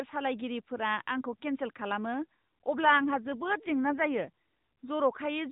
सालायगिरिफोरा आंखौ केन्सेल खालामो, अब्ला आंहा जोबोद जेंना जायो, जर'खायै